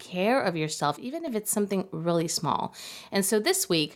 care of yourself, even if it's something really small. And so this week,